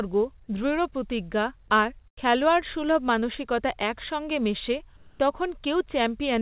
দৃঢ়প্রতিজ্ঞা আর খেলোয়াড়সুলভ মানসিকতা একসঙ্গে মেশে তখন কেউ চ্যাম্পিয়নে